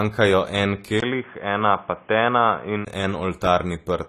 Manjkajo en kelih, ena patena in en oltarni prt.